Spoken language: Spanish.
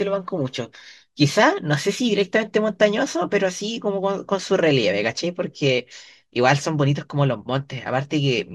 lo banco mucho. Quizá, no sé si directamente montañoso, pero así como con, con su relieve, ¿cachai? Porque igual son bonitos como los montes. Aparte que